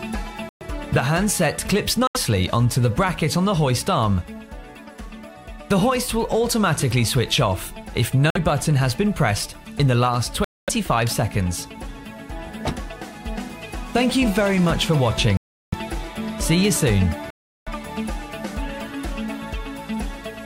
The handset clips nicely onto the bracket on the hoist arm. The hoist will automatically switch off if no button has been pressed in the last 25 seconds. Thank you very much for watching. See you soon.